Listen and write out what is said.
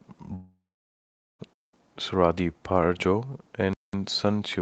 Brian Suradi Parjo and Sun